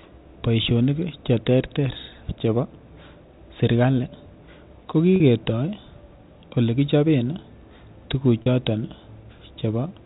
boisionik Che terter Chebo serkali ko ketoi Ole kichopen tuguchoto chebo